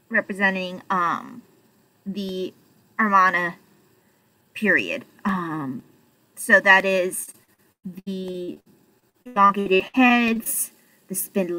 representing um, the Amarna period. Um, so that is the elongated heads, the spindly